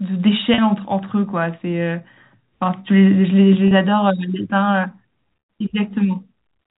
de- d'échelle entre, entre eux, quoi. C'est, euh, enfin, je les, je les, je les adore euh, les uns, euh, exactement.